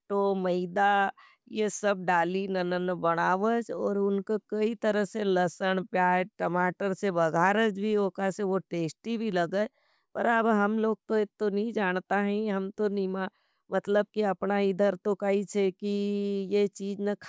महिदा, ये सब डाली ननन बनावज। और उनको कई तरह से लसन, प्याज, टमाटर से भगारज भी ओकासे। वो टेस्टी भी लगगे पर आब हम लोग तो ये तो नहीं जानता हैं। हम तो निमा मतलब कि अपना इधर तो काई है। कि ये चीजन